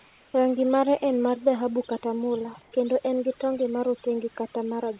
Rangi mare en mar dhahabu kata mula, kendo en gi tonde ma rotenge kata ma